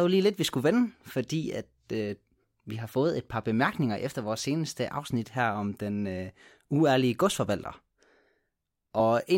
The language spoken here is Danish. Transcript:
jo lige lidt, vi skulle vende, fordi at uh, vi har fået et par bemærkninger efter vores seneste afsnit her om den uh, uærlige godsforvalter. Og en